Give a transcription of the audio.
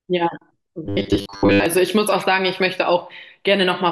Ja, richtig cool. Also ich muss auch sagen, ich möchte auch gerne nochmal